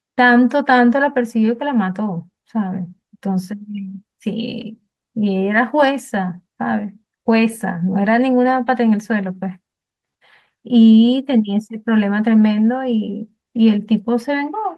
tanto, tanto la persiguió que la mató, ¿sabes? Entonces, sí, y era jueza, ¿sabes? Jueza, no era ninguna pata en el suelo, pues. Y tenía ese problema tremendo y, y el tipo se vengó, o